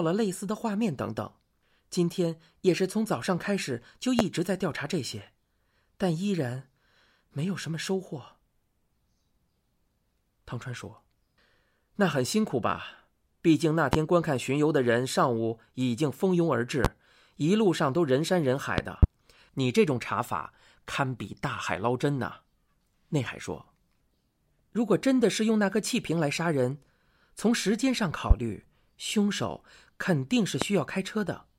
了类似的画面等等。”今天也是从早上开始就一直在调查这些，但依然没有什么收获。汤川说：“那很辛苦吧？毕竟那天观看巡游的人上午已经蜂拥而至，一路上都人山人海的。你这种查法堪比大海捞针呐。”内海说：“如果真的是用那个气瓶来杀人，从时间上考虑，凶手肯定是需要开车的。”